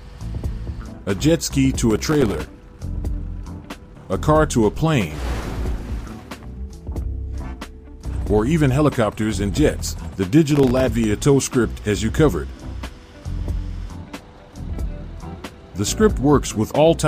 a jet ski to a trailer, a car to a plane, or even helicopters and jets, the digital Latvia tow script as you covered. The script works with all